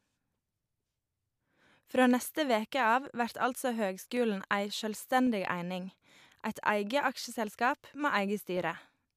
Frå neste veke av vert altså høgskulen ei sjølvstendig eining, eit eige aksjeselskap med eige styre.